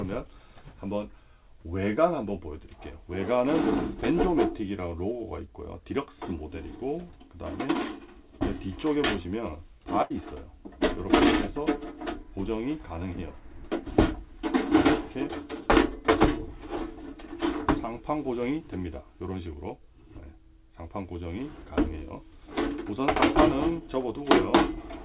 그러면 한번 외관 한번 보여드릴게요. 외관은 벤조매틱이라는 로고가 있고요. 디럭스 모델이고 그 다음에 뒤쪽에 보시면 발이 있어요. 이렇게 해서 고정이 가능해요. 이렇게 상판 고정이 됩니다. 이런 식으로 네. 상판 고정이 가능해요. 우선 상판은 접어두고요.